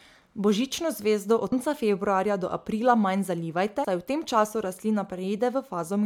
Božično zvezdo od konca februarja do aprila manj zalivajte, saj v tem času rastlina preide v fazo